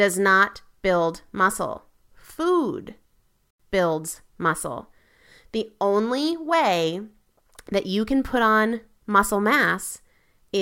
does not build muscle. Food builds muscle. The only way that you can put on muscle mass